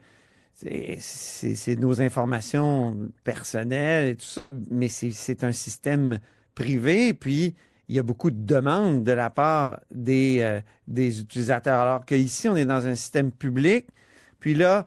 c'est nos informations personnelles et tout ça, mais c'est un système privé, puis il y a beaucoup de demandes de la part des, euh, utilisateurs, alors qu'ici, on est dans un système public, puis là,